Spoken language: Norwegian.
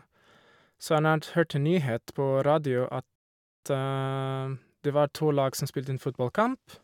Så han hadde hørt en nyhet på radio at det var to lag som spilte en fotballkamp.